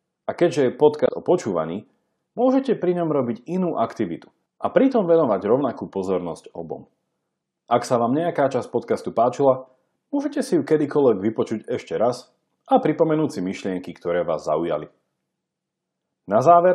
A keďže je podcast o počúvaní, môžete pri ňom robiť inú aktivitu a pritom venovať rovnakú pozornosť obom. Ak sa vám nejaká časť podcastu páčila, môžete si ju kedykoľvek vypočuť ešte raz a pripomenúť si myšlienky, ktoré vás zaujali. Na záver,